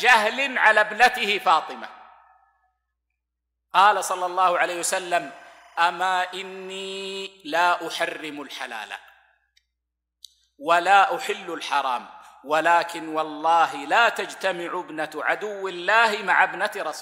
جهل على ابنته فاطمه قال صلى الله عليه وسلم اما اني لا احرم الحلال ولا احل الحرام ولكن والله لا تجتمع ابنه عدو الله مع ابنه رسول